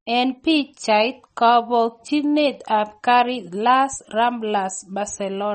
Eng pichait: kabokchinet ab garit Las Ramblas, Barcelona